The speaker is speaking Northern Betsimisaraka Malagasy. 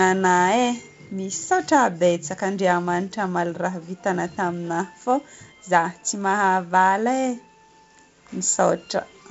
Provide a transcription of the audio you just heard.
anà e. Misaotra betsaka. Andriamanitra hamaly raha vitanà taminà fô zaho tsy mahavaly e. Misaotra.